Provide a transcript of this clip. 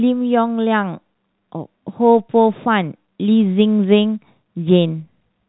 Lim Yong Liang Ho Poh Fun Lee Zhen Zhen Jane